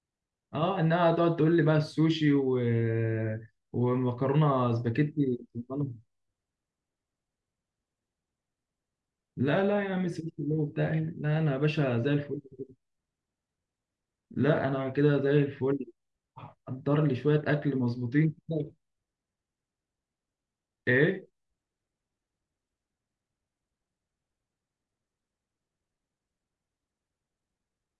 اه انها تقعد تقول لي بقى السوشي و... ومكرونه سباكيتي لا لا يا عم السوشي اللي هو بتاعي لا انا يا باشا زي الفل لا انا كده زي الفل قدر لي شويه اكل مظبوطين كده. ايه